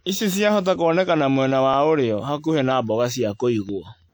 Ici ciahota kuonekana mwena wa ũrĩo, hakuhĩ na mboga cia kũigwo.